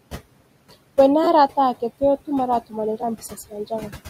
Wee na arata ake tio tu maratũmanira bica cia njaga.